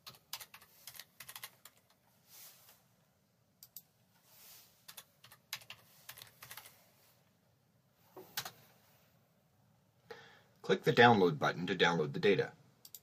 Click the Download button to download the data.